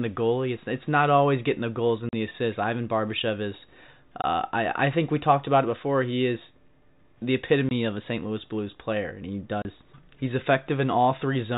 the goalie. It's it's not always getting the goals and the assists. Ivan Barbashev is, uh, I I think we talked about it before. He is the epitome of a St. Louis Blues player, and he does. He's effective in all three